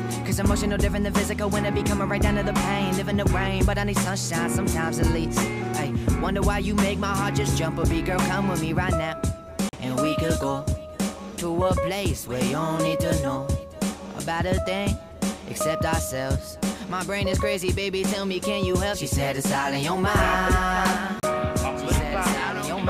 Cause emotion no different than physical when it be coming right down to the pain. Living the rain, but I need sunshine sometimes at least. Hey, wonder why you make my heart just jump a beat. Girl, come with me right now. And we could go to a place where you don't need to know about a thing except ourselves. My brain is crazy, baby, tell me, can you help? She said it's all in your mind. She said it's all in your